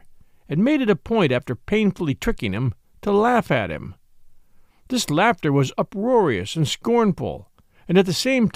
and made it a point, after painfully tricking him, to laugh at him. This laughter was uproarious and scornful, and at the same